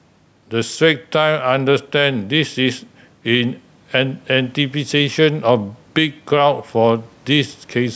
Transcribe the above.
the Strait Time understand this is in an anticipation of big crowd for these